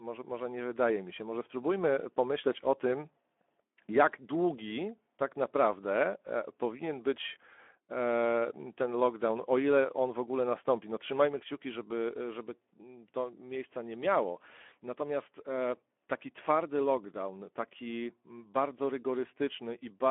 może, może nie wydaje mi się, może spróbujmy pomyśleć o tym, jak długi tak naprawdę e, powinien być e, ten lockdown, o ile on w ogóle nastąpi. No trzymajmy kciuki, żeby, żeby to miejsca nie miało. Natomiast e, taki twardy lockdown, taki bardzo rygorystyczny i